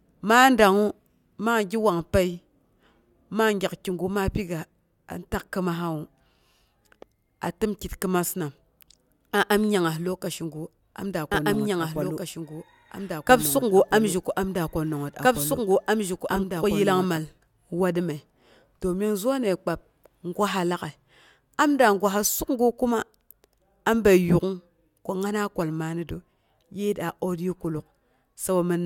Ma dangngu, man gi wangpəi man gyak kigu ma piga an tak kɨimasha wu, a təm ki kɨmas nam a ani yangngas lokaci gu am da kwa nangngət a kwalu, kab sukgu am zhe ko am da kwa nangngə akwalu, am kuk yillang mal watrume domin zoonəi kpab gwaha lag'ai, am daa gwaha suk gu kuma, am bəi yuk'ung ko ngana kwal mannətru, yiiyət a oot yikuluk sabomi